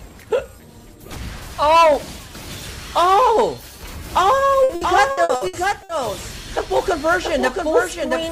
Oh! Oh! Oh! We got those! The full conversion, the full screen into...